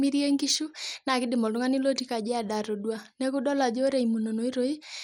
imirie nkishu naa kidim oltung'ani otii kajiado atoduaa neeku ore nena oitoi